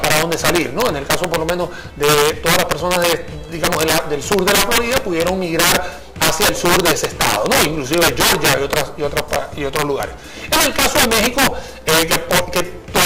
para dónde salir, ¿no? En el caso por lo menos de todas las personas, digamos, del sur de la Florida pudieron migrar hacia el sur de ese estado, ¿no? Inclusive Georgia y, otras, y, y otros lugares. En el caso de México, eh, que,